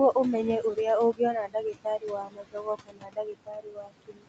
ũmenye ũrĩa ũngĩona ndagĩtarĩ wa magego kana ndagĩtarĩ wa kĩni.